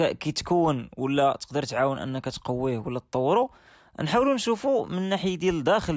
كيتكون ولا تقدر تعاون انك تقويه ولا تطوره نحاولوا نشوفوا من ناحيه ديال الداخل